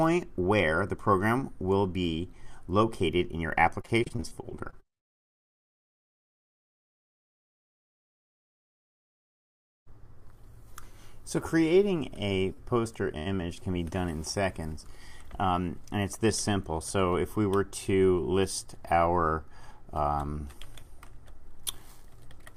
point where the program will be located in your applications folder. So creating a poster image can be done in seconds um, and it's this simple. So if we were to list our um,